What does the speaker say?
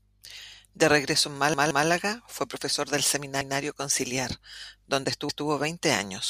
De regreso en Málaga, fue profesor del Seminario Conciliar, donde estuvo veinte años.